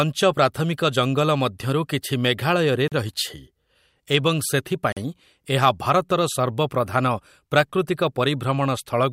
ଘଞ୍ଚ ପ୍ରାଥମିକ ଜଙ୍ଗଲ ମଧ୍ୟରୁ କିଛି ମେଘାଳୟରେ ରହିଛି, ଏବଂ ସେଥିପାଇଁ, ଏହା ଭାରତର ସର୍ବପ୍ରଧାନ ପ୍ରାକୃତିକ ପରିଭ୍ରମଣ ସ୍ଥଳଗୁଡ଼ିକ